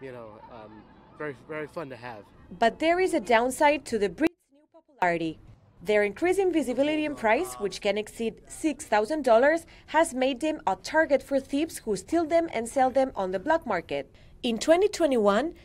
you know, um, very, very fun to have. But there is a downside to the breed's popularity. Their increasing visibility and price, which can exceed $6,000, has made them a target for thieves who steal them and sell them on the black market. In 2021,